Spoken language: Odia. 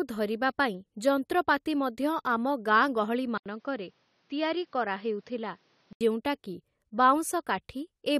ଧରିବା ପାଇଁ ଯନ୍ତ୍ରପାତି ମଧ୍ୟ ଆମ ଗାଁ ଗହଳିମାନଙ୍କରେ ତିଆରି କରାହେଉଥିଲା । ଯେଉଁଟାକି ବାଉଁଶ କାଠି